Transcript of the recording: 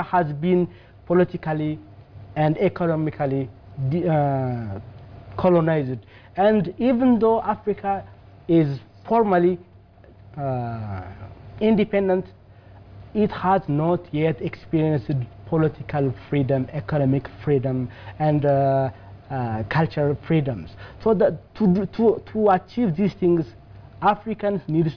has been politically and economically uh, colonized. And even though Africa is formally uh, independent, it has not yet experienced political freedom, economic freedom, and uh, uh, cultural freedoms. So that to, to, to achieve these things, Africans needs